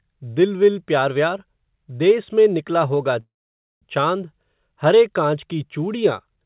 दिल विल प्यार व्यार, देस में निकला होगा चाँद, हरे काँच की चूड़ियाँ